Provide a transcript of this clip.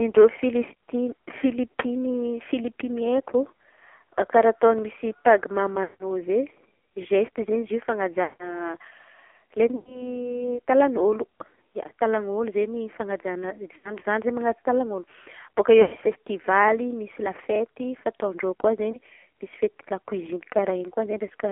Ny ndreo Filistiny Filipiny Filipiny haiko karà ataony pagmano zay zeste izen̈y izy io. Fanajana ny palanolo palanolo izen̈y fanajana zandry zandry manan̈o palanolo. Boaka eo misy festivaly misy lafety fataon-dreo koa izen̈y misy fety lakoziny karahy koa izen̈y resaky